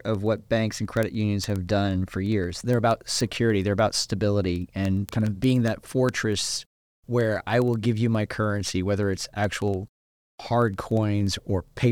of what banks and credit unions have done for years. They're about security, they're about stability, and kind of being that fortress where I will give you my currency, whether it's actual hard coins or